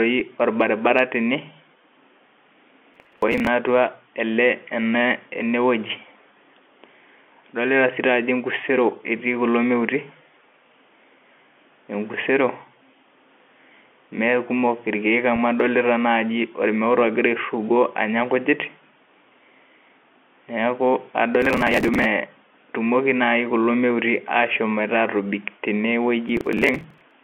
si orbaribara tene oim atua enewueji adolta si ajo enkusero etii kulo meuti amu adolta nai ormeut ogira airugo anya kuna kujit neaku adolta nai ajo metumoki nai kulo meuti ashom atobik tenewueji oleng